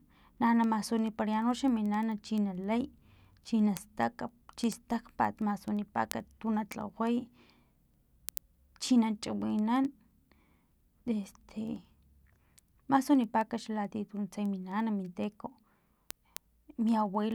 na namasuniparayan noxa min nana chi na lay chinastak chistakpat masunipakant tuna tlaway chi na chiwinan este masunipakan latia tuntse mi nana min teko mi abuelo